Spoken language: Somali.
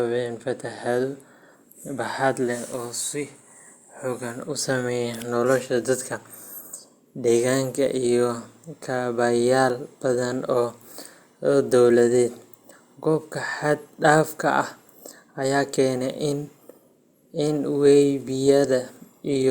sababeen fatahaado baaxad leh oo si xooggan u saameeyay nolosha dadka, deegaanka, iyo kaabayaal badan oo dowladeed. Roobka xad dhaafka ah ayaa keenay in webiyada iyo